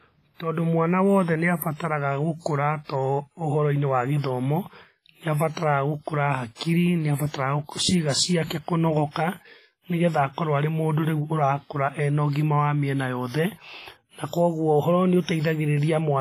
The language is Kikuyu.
Tondũ mwana wothe niambataraga gũkũra to ũhoro-inĩ wa githomo nĩabataraga gũkũra hakiri nĩabataraga ciĩga ciake kũnogoka, nĩgetha akorwo arĩ mũndũ rĩũ ũrakũra ena ũgima wa mĩena yothe, na kogwo ũhoro ũyũ nĩũteithagĩrĩria